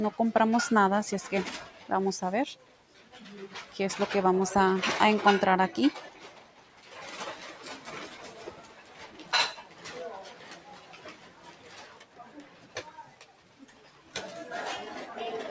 compramos nada así es que vamos a ver qué es lo que vamos a, a encontrar aquí